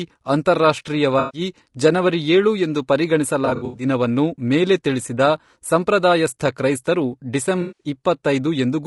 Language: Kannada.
ಅಂತಾರಾಷ್ಟ್ರೀಯವಾಗಿ ಜನವರಿ ಏಳು ಎಂದು ಪರಿಗಣಿಸಲಾಗುವ ದಿನವನ್ನು ಮೇಲೆ ತಿಳಿಸಿದ ಸಂಪ್ರದಾಯಸ್ಥ ಕ್ರೈಸ್ತರು ಡಿಸೆಂಬರ್ ಇಪ್ಪತ್ತೈದು ಎಂದು